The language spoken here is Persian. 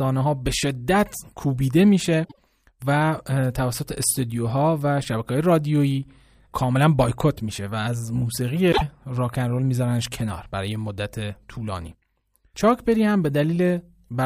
ها به شدت کوبیده میشه و توسط استودیوها و شبکه رادیویی کاملا بایکوت میشه و از موسیقی راکن رول میزننش کنار برای مدت طولانی چاک بری هم به دلیل